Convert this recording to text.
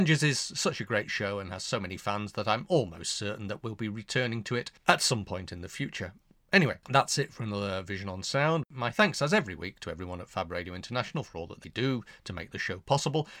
Avengers is such a great show and has so many fans that I'm almost certain that we'll be returning to it at some point in the future. Anyway, that's it for another Vision on Sound. My thanks, as every week, to everyone at Fab Radio International for all that they do to make the show possible,